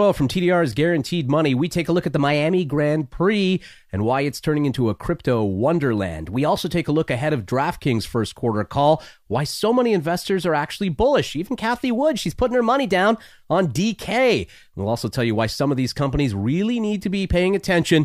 Doyle from TDR's Guaranteed Money. We take a look at the Miami Grand Prix and why it's turning into a crypto wonderland. We also take a look ahead of DraftKings' first quarter call, why so many investors are actually bullish. Even Cathie Wood, she's putting her money down on DK. We'll also tell you why some of these companies really need to be paying attention